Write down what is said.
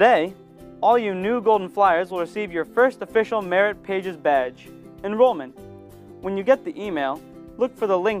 Today, all you new Golden Flyers will receive your first official Merit Pages badge, Enrollment. When you get the email, look for the link